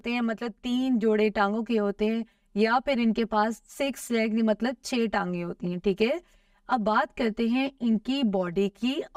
हैं मतलब तीन जोड़े टांगों के होते हैं या फिर इनके पास सिक्स लेग मतलब छः टांगे होती हैं ठीक है अब बात करते हैं इनकी बॉडी की